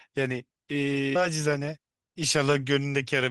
Yani e, nacizane inşallah gönlündeki arabaya